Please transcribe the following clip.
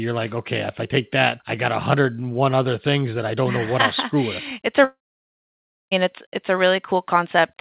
you're like, okay, if I take that, I got 101 other things that I don't know what I'll screw with? It's a mean, it's, it's a really cool concept.